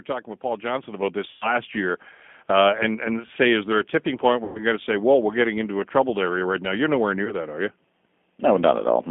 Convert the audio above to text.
talking with Paul Johnson about this last year, uh, and and say, is there a tipping point going to say, "Whoa, we're getting into a troubled area right now"? You're nowhere near that, are you? No, not at all.